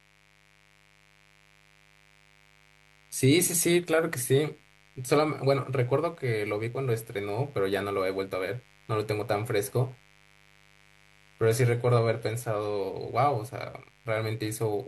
Sí, sí, sí, claro que sí. Solam- bueno, recuerdo que lo vi cuando estrenó, pero ya no lo he vuelto a ver, no lo tengo tan fresco. Pero sí recuerdo haber pensado, wow, o sea, realmente hizo